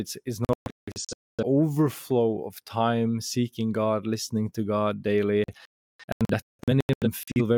it's it's not like this um, overflow of time seeking God, listening to God daily, and that many of them feel